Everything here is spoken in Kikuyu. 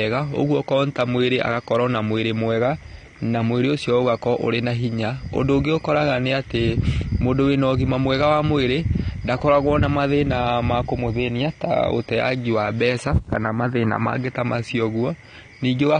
wega, ũguo okorwo nĩ ta mwĩrĩ agakorwo na mwĩrĩ mwega, na mwĩrĩ ũcio ũgakorwo ũrĩ na hinya. Ũndũ ũngĩ ũkoraga nĩ atĩ, mũndũ wĩna ũgima mwega wa mwĩrĩ ndakoragwo na mathĩna ma kũmũthĩnia, ta ũteangi wa mbeca kana mathĩna mangĩ ta macio ũguo. Ningĩ